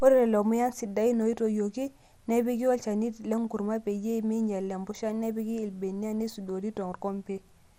Ore lelo muyan sidain ooitoyioki, nepiki olchani lenkurma peyiee meinyal empusha nepiki irbenia neisudori torkompe.